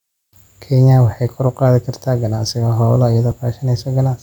Kenya waxay kor u qaadi kartaa ganacsiga xoolaha iyadoo la kaashanayo ganacsi.